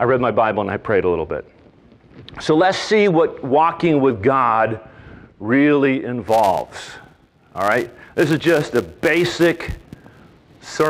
I read my Bible and I prayed a little bit. So let's see what walking with God really involves. All right? This is just a basic sermon.